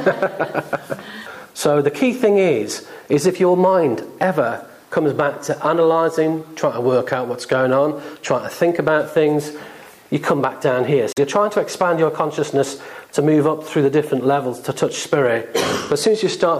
so the key thing is, is if your mind ever comes back to analysing, trying to work out what's going on, trying to think about things, you come back down here. So you're trying to expand your consciousness to move up through the different levels to touch spirit. But as soon as you start